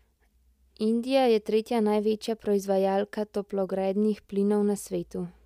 Indija je tretja največja proizvajalka toplogrednih plinov na svetu.